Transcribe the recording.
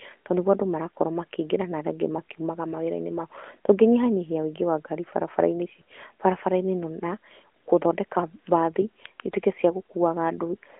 Tondũ nĩguo andũ marakorwo makĩingĩra nao arĩa angĩ makiuma mawĩra-inĩ mao. Tũngĩnyihanyihia wũingĩ wa ngari barabara-inĩ ici barabara-inĩ ĩno na gũthondeka bathi ituĩke ciagũkuaga andũ.